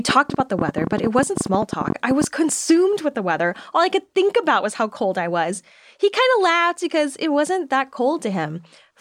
talked about the weather, but it wasn't small talk. I was consumed with the weather. All I could think about was how cold I was. He kind of laughed because it wasn't that cold to him.